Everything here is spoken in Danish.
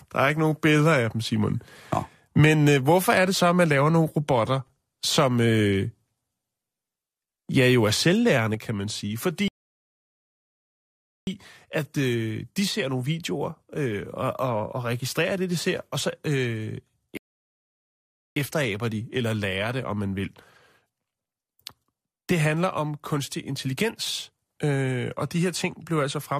Der er ikke nogen billeder af dem, Simon. Nå. Men øh, hvorfor er det så, at man laver nogle robotter, som øh, ja, jo er selvlærende, kan man sige? Fordi at øh, de ser nogle videoer øh, og, og, og registrerer det, de ser, og så øh, efteraber de, eller lærer det, om man vil. Det handler om kunstig intelligens, øh, og de her ting blev altså fremlagt på en øh, konference her for